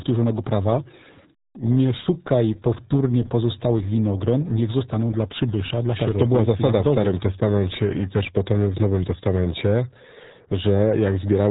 powtórzonego prawa, nie szukaj powtórnie pozostałych winogron, niech zostaną dla przybysza, dla tak, sieroty. To była zasada w Starym Testamencie i też potem w Nowym Testamencie, że jak zbierałeś